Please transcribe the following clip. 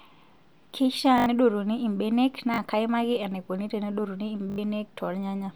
Keishaa nedotuni imbenek naa kaaimaki enaikoni tenedotuni mbenek too rnyanya.